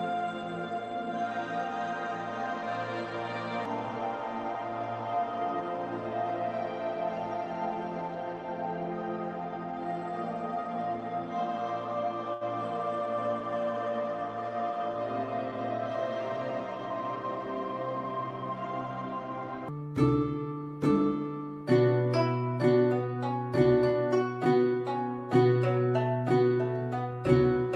Thank you.